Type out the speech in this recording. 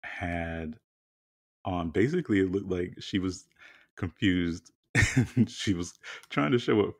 had um basically it looked like she was confused. she was trying to show up